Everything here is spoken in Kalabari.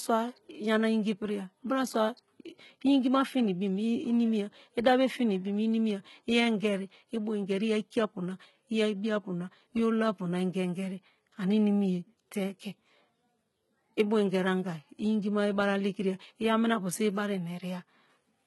braswa yana ingi piriya i braswa ingima fi na ibin inimiya idabe fi na ibin inimiya iyeri-ingeri i bu ingeri iya-ikiapu na iya ibiapu na i olo-apu na ingeri-geri ane inimi ye tevke i bu ingeri angai ingima i bari alekiriya iyamina-pu so i bari ina eriya